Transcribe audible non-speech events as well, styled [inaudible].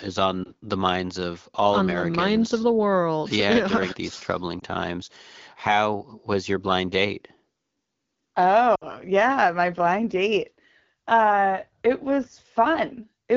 is on the minds of all on Americans. The minds of the world. Yeah, [laughs] yeah, during these troubling times. How was your blind date? Oh, yeah, my blind date. Uh, it was fun. It